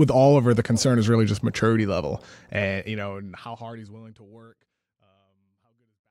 with Oliver the concern is really just maturity level and you know and how hard he's willing to work, um, how good his